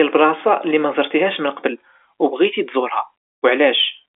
البلاصة اللي ما زرتيهاش من قبل وبغيتي تزورها؟